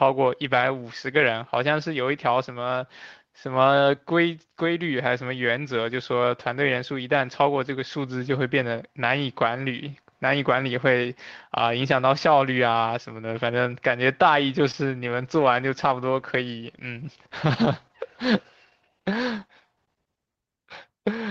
超过一百五十个人，好像是有一条什么。什么规规律还是什么原则，就说团队人数一旦超过这个数字，就会变得难以管理，难以管理会啊、影响到效率啊什么的。反正感觉大意就是你们做完就差不多可以，嗯，